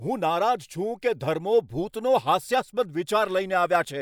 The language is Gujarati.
હું નારાજ છું કે ધર્મો ભૂતનો હાસ્યાસ્પદ વિચાર લઈને આવ્યા છે.